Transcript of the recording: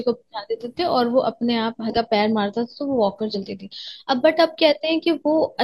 को बैठा देते थे और वो अपने आप हल्का पैर मारता था तो वो वॉकर चलती थी अब बट अब कहते हैं कि वो